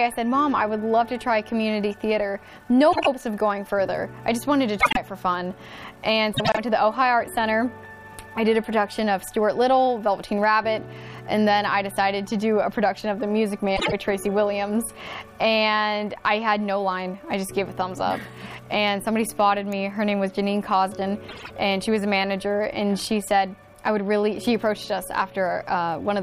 I said, Mom, I would love to try community theater. No hopes of going further. I just wanted to try it for fun. And so I went to the Ojai Art Center I did a production of Stuart Little, Velveteen Rabbit, and then I decided to do a production of The Music Man with Tracy Williams, and I had no line. I just gave a thumbs up. And somebody spotted me. Her name was Janine Cosden, and she was a manager, and she said, I would really, she approached us after uh, one of